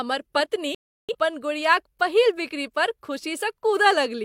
हमर पत्नी अपन गुड़ियाक पहिल बिक्री पर खुसीसँ कूदय लगलीह।